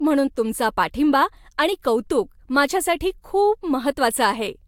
म्हणून तुमचा पाठिंबा आणि कौतुक माझ्यासाठी खूप महत्त्वाचं आहे.